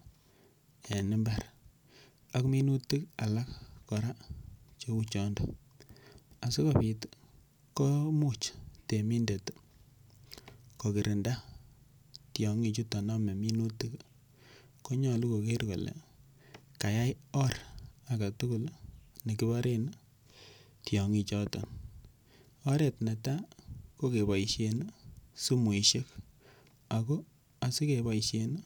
en imbar ak minutik alak kora cheu chonto asikobit komuch temindet kokirinda tiong'ichuton omei minutik konyolu koker kole kayai or agetugul nekiporen tiong'ichuton oret netai ko keboishen sumuishek ako asikeboishen